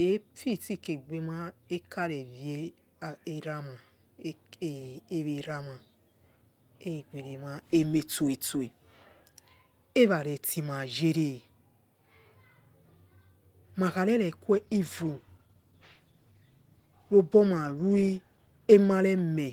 efisike gbema ekhareviera ma ekh evienama ewerema emeskosto eranestmayere makh reregue even robomaruemaremeh